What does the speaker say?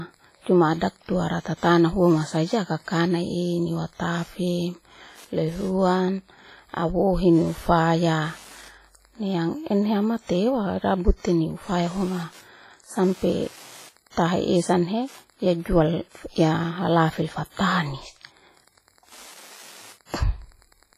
Cuma adaktuwa ratatana hua masaja kakana eni, watafi luhuan awuhuni ufaya. Niang anehamte tewa rabutene ufaya homa sampe tahesan he, ya jual ya halafel fatanik.